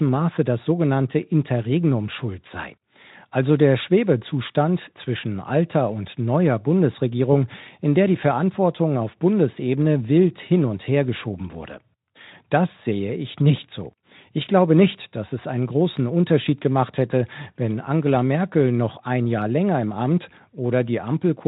Maße das sogenannte Interregnum schuld sei. Also der Schwebezustand zwischen alter und neuer Bundesregierung, in der die Verantwortung auf Bundesebene wild hin und her geschoben wurde. Das sehe ich nicht so. Ich glaube nicht, dass es einen großen Unterschied gemacht hätte, wenn Angela Merkel noch ein Jahr länger im Amt oder die